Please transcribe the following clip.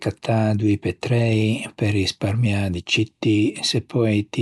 cattâ doî pe trei pe risparmiâ di citti se poi ti